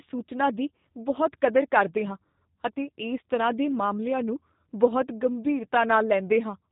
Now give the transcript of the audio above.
ਸੂਚਨਾ ਦੀ ਬਹੁਤ ਕਦਰ ਕਰਦੇ ਹਾਂ ਅਤੇ ਇਸ ਤਰ੍ਹਾਂ ਦੇ ਮਾਮਲਿਆਂ ਨੂੰ ਬਹੁਤ ਗੰਭੀਰਤਾ ਨਾਲ ਲੈਂਦੇ ਹਾਂ।